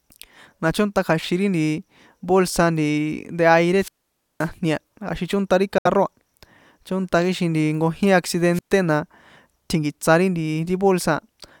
na chónta kja̱xin ri nti bolsa nti de aire ti̱na̱jni na kja̱xin chónta ri carro a chónta kixin nti nkojín accidente na tsjínkiṭsa ri nti ti bolsa